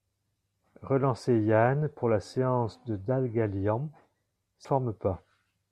Relancer Yann pour la séance de Dalgalian s’il m’informe pas.